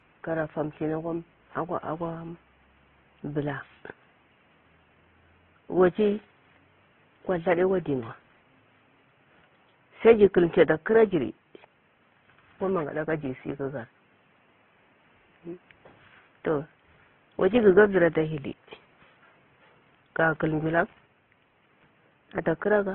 tara fa thi akwa bula, waci kwatha ade kwa diniwa sai jir ƙal thi ata ƙarajir akwa mangaɗa kajir siƙakari waci gaka zimƙar ta hilaga ga ƙalsulang ata ƙaraga